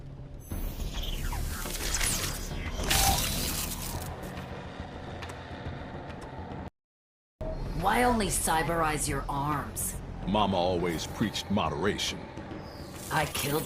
Why only cyberize your arms? Mama always preached moderation. I killed